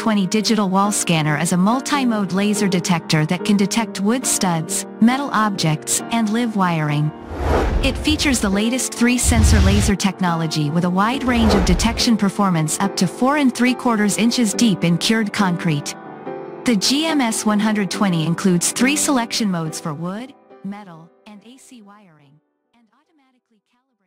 digital wall scanner is a multi-mode laser detector that can detect wood studs, metal objects, and live wiring. It features the latest three-sensor laser technology with a wide range of detection performance up to 4 and 3 quarters inches deep in cured concrete. The GMS 120 includes three selection modes for wood, metal, and AC wiring, and automatically calibrates